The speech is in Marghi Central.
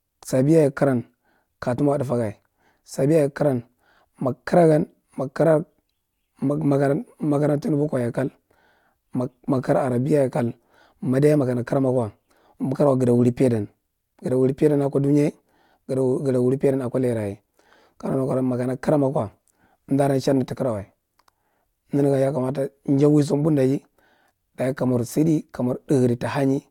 sabi yaye karan kaya to mwa a ɗafaga sabi yaye karan mag kara gan- mag kara mag- mag- mag makarantar boko yaye kal, mag- mag kara arabiya yaye kal, madiyaye makana kara ma mwa mag kara goda wuri paidan. Gada wuri paidan akwa dunya ye, gada wuri paidan akwa laira ye. Ka naga nankaro’an, makana kara ma kwa, amda da nsharmi takara wa. Nanagan ya kamata nja waiso mbundaji dagi kamar sadi kamar ɗahadi ta hanyi